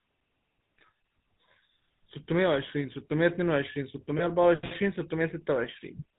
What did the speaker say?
620 622 624 626